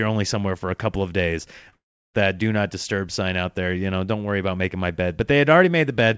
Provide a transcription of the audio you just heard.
you're only somewhere for a couple of days. I that do not disturb sign out there. You know, don't worry about making my bed. But they had already made the bed.